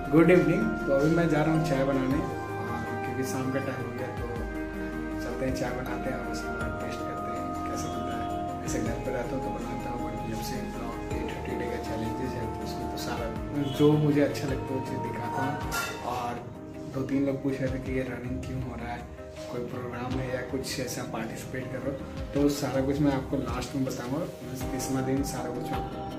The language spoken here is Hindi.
गुड इवनिंग तो अभी मैं जा रहा हूँ चाय बनाने हाँ, क्योंकि शाम का टाइम हो गया तो चलते हैं चाय बनाते हैं और उसके बाद टेस्ट करते हैं जैसे घर पर रहता हूँ तो बनाता हूँ जब से ब्लॉग के का चैलेंजेस है तो उसमें तो सारा जो मुझे अच्छा लगता है वो चीज़ दिखाता हूँ और दो तीन लोग पूछ रहे थे कि ये रनिंग क्यों हो रहा है कोई प्रोग्राम है या कुछ ऐसा पार्टिसिपेट करो तो सारा कुछ मैं आपको लास्ट में बताऊँगा तीसवा दिन सारा कुछ आपको